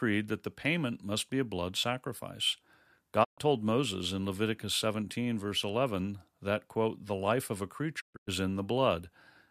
decreed that the payment must be a blood sacrifice. God told Moses in Leviticus 17, verse 11, that, quote, the life of a creature is in the blood,